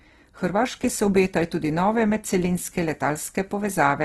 Hrvaški se obetajo tudi nove medcelinske letalske povezave.